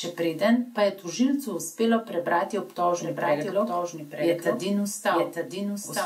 Še preden pa je tožilcu uspelo prebrati obtožni predlog, je Tadin vstal: "Gospa